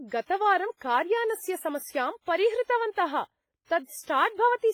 गतवारं कार्यानस्य समस्यां परिहृतवन्तः, तत् स्टार्ट् भवति